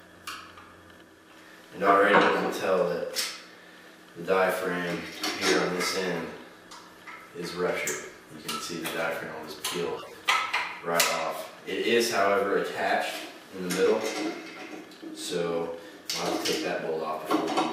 And already you can tell that the diaphragm here on this end is ruptured. You can see the diaphragm will just peel right off. It is, however, attached in the middle, so I'll have to take that bolt off before we can